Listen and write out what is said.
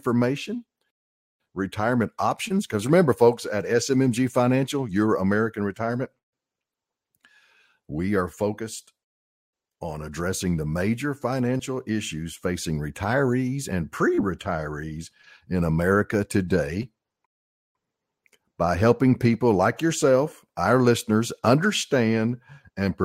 information, retirement options. Because remember, folks, at SMMG Financial, your American retirement, we are focused on addressing the major financial issues facing retirees and pre retirees in America today by helping people like yourself, our listeners, understand and